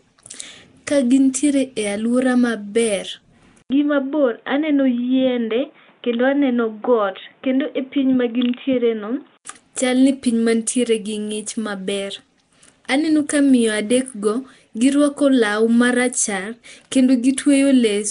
kagintiere e alwora maber. Gimabor aneno yiende kendo aneno got, kendo e piny magin tiere no, chal ni piny mantiere gi ng'ich maber. Aneno ka miyo adek go, girwako law marachar kendo gitweyo leso